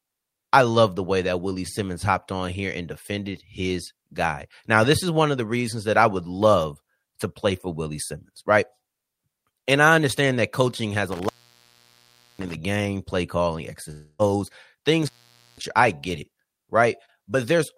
I love the way that Willie Simmons hopped on here and defended his guy. Now, this is one of the reasons that I would love to play for Willie Simmons, right? And I understand that coaching has a game, play calling, X's O's, things I get it, right? But there's